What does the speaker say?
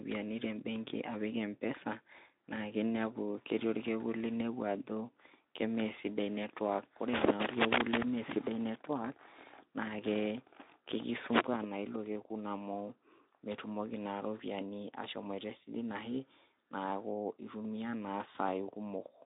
iropiani te mbenki apik mpesa naake inepu keti orkekun linepu ajo kemeesidai network. Kore naa orkekun lemeesidai network, naake kekisumbua noo ilo kekun amu metumoki naa ropiani ashomoita esidai anashe neeku itumia naa isai kumok.